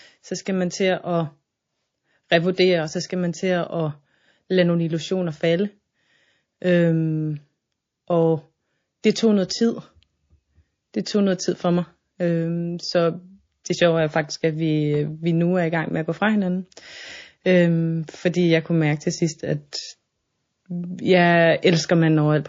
Så skal man til at revurdere, og så skal man til at lade nogle illusioner falde. Øhm, og det tog noget tid. Det tog noget tid for mig. Øhm, så det sjove er faktisk, at vi, vi nu er i gang med at gå fra hinanden. Øhm, fordi jeg kunne mærke til sidst, at jeg elsker manden overalt på